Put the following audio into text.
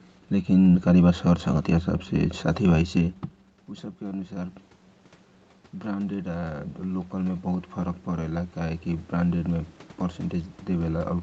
लेखिन जानकारी बा सेरसङगतीय सब छे साथीभहिसे उसब के अनुसार ब्रान्डेड आ लोकल में बहुत फरक परेला काहे की ब्रानडेड मा % देवेला